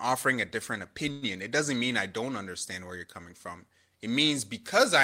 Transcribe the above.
offering a different opinion, it doesn't mean I don't understand where you're coming from. It means because I